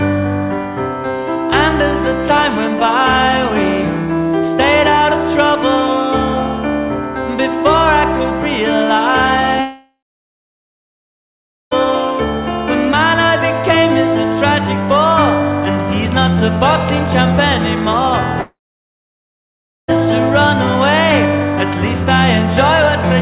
in champagne anymore. is to